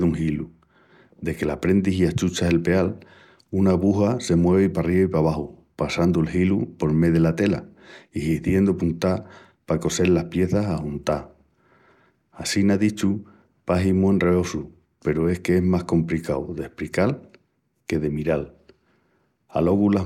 de hilu. Deque la prendis i achuchas el peal, una abuja se muevi parriba i pabaxu, passandu el hilu por mé dela tela i hiziendu puntás pa cosel las pieças ajuntás. Assina dichu pahi mu enreosu peru es que es más compricau d'esprical que de miral. Alogu las